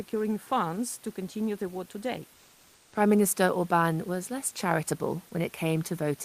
securing funds to continue the war today. Prime Minister Orban was less charitable when it came to voting